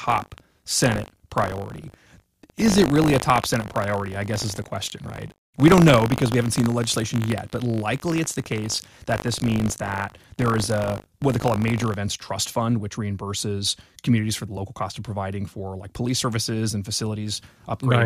top Senate priority. Is it really a top Senate priority? I guess is the question, right? We don't know because we haven't seen the legislation yet, but likely it's the case that this means that there is a what they call a major events trust fund, which reimburses communities for the local cost of providing for like police services and facilities upgrades right.